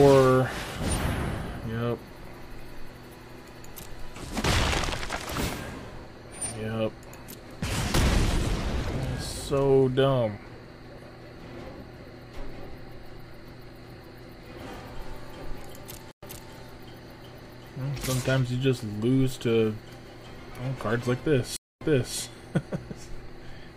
four. Yep. Yep. so dumb. sometimes you just lose to oh, cards like this. yeah,